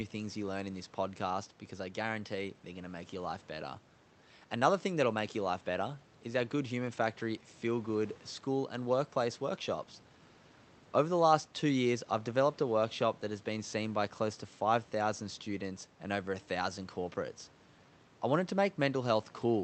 things you learn in this podcast because I guarantee they're going to make your life better. Another thing that'll make your life better is our Good Human Factory Feel Good School and Workplace workshops. Over the last two years, I've developed a workshop that has been seen by close to 5,000 students and over 1,000 corporates. I wanted to make mental health cool